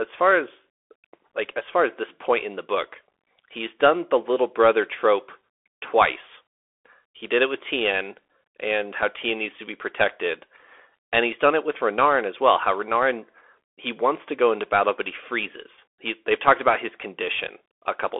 as far as like as far as this point in the book, he's done the little brother trope twice. He did it with Tien and how Tien needs to be protected. And he's done it with Renarin as well, how Renarin he wants to go into battle but he freezes. He they've talked about his condition a couple